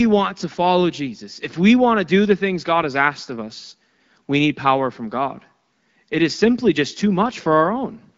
want to follow Jesus, if we want to do the things God has asked of us, we need power from God. It is simply just too much for our own.